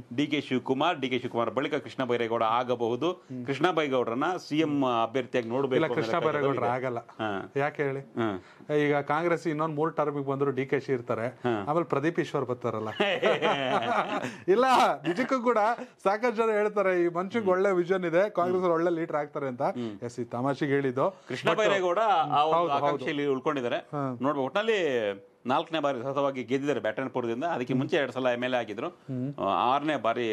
D K Shivakumar D K Shivakumar ಬಳಿಕ ಕೃಷ್ಣ ಬೈರೇಗೌಡ ಆಗಬಹುದು Krishna ಬೈಗೌಡರನ್ನ CM ಅಭ್ಯರ್ಥಿಯಾಗಿ ನೋಡಬೇಕು ಕೃಷ್ಣ ಬೈರೇಗೌಡರ ಆಗಲ್ಲ ಯಾಕೆ ಹೇಳಿ ಈಗ ಕಾಂಗ್ರೆಸ್ ಇನ್ನೊಂದು ಮೂರು ಟರ್ಮಿಗೆ ಬಂದ್ರು ಡಿ ಕೆ ಶಿ ಇರ್ತಾರೆ ಆಮೇಲೆ ಪ್ರದೀಪ್ ಈಶ್ವರ್ ಬರ್ತಾರಲ್ಲ ಇಲ್ಲ ನಿಜಕ್ಕೂ ಕೂಡ ಸಾಕಷ್ಟು ಜನ ಹೇಳ್ತಾರೆ ಈ ಮನುಷ್ಯಗೆ ಒಳ್ಳೆ ವಿಷನ್ ಇದೆ ಕಾಂಗ್ರೆಸ್ ಒಳ್ಳೆ ಲೀಡರ್ ಆಗ್ತಾರೆ ಅಂತ ಎಸ್ ಈ ತಮಾಷೆಗೆ ಹೇಳಿದ್ದು ಕೃಷ್ಣ ಬೈರೇಗೌಡ ಉಳ್ಕೊಂಡಿದ್ದಾರೆ ನೋಡ್ಬೋದು ಒಟ್ಟಲ್ಲಿ ನಾಲ್ಕನೇ ಬಾರಿ ಸತತವಾಗಿ ಗೆದ್ದಿದ್ದಾರೆ ಬ್ಯಾಟನ್ಪುರದಿಂದ ಅದಕ್ಕೆ ಮುಂಚೆ ಎರಡು ಸಲ ಎಮ್ ಎಲ್ ಆಗಿದ್ರು ಆರನೇ ಬಾರಿ